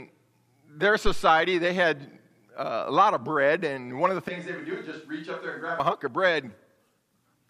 their society, they had uh, a lot of bread, and one of the things they would do is just reach up there and grab a hunk of bread